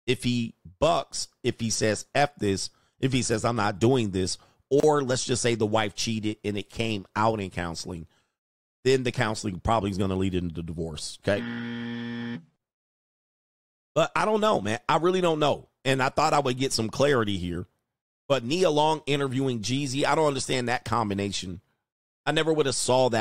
If he bucks, if he says F this, if he says I'm not doing this, or let's just say the wife cheated and it came out in counseling, then the counseling probably is going to lead into divorce. Okay. But I don't know, man. I really don't know. And I thought I would get some clarity here. But Nia Long interviewing Jeezy, I don't understand that combination. I never would have saw